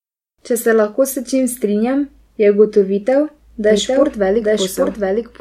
Če se lahko s čim strinjam, je ugotovitev, da je šport velik posel.